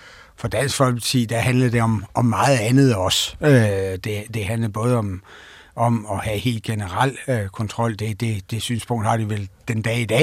for Dansk Folkeparti, der handlede det om, om meget andet også. Øh, det, det handlede både om øh, om at have helt generel øh, kontrol. Det, det, det synspunkt har de vel den dag i dag,